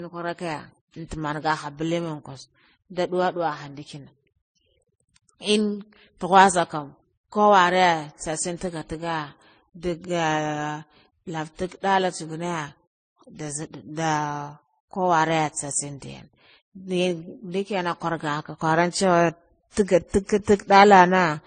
kwerike tamangaha mbulme nda duwe duwa in tuwaza kam kuwari tsa tsan tagga tagga daga, lave tagga dallah tsuguna dah nzidd dah kwari tsa tsan diya ntagga tagga dalla na.